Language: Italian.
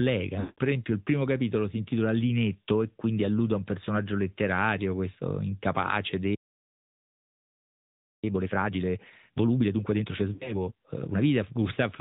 collega. Per esempio, il primo capitolo si intitola Linetto e quindi allude a un personaggio letterario, questo incapace, debole, fragile, volubile, dunque dentro c'è Svevo, eh, una vita, Gustave